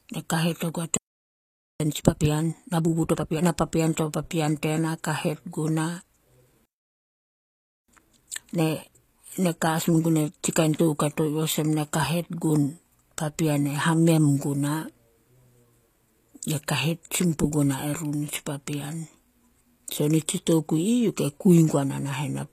Na kahet ogua tanitsi papean, na bubu to papean, na papaean to papaen tena kahet guna. Ne- ne ka as megun tsi kain toukato ih olsem ne kahet gun o papean e hamem guna. Ye kahet sin puguna erun nitsi papean. So nitsi tokui ih ke kui guana nahen